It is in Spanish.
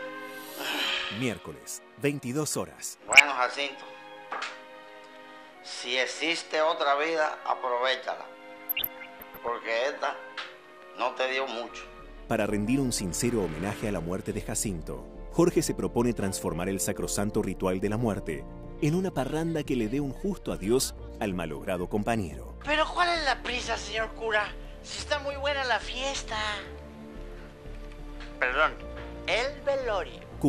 miércoles, 22 horas. Bueno, Jacinto, si existe otra vida, aprovechala, porque esta no te dio mucho. Para rendir un sincero homenaje a la muerte de Jacinto, Jorge se propone transformar el sacrosanto ritual de la muerte en una parranda que le dé un justo adiós al malogrado compañero. Pero ¿cuál es la prisa, señor cura? Si está muy buena la fiesta. Perdón,